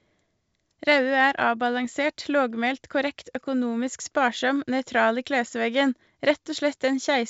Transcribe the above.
Rauø er avbalansert, lågmælt, korrekt, økonomisk sparsam, nøytral i klesvegen - rett og slett ein